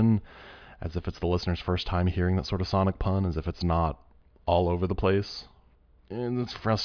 as if it's the listener's first time hearing that sort of sonic pun, as if it's not all over the place. And it's